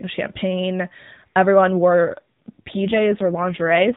champagne. Everyone wore PJs or lingerie,